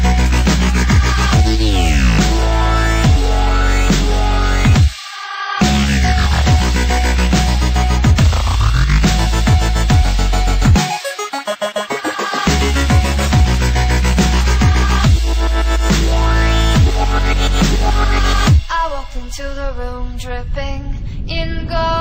into the room dripping in gold.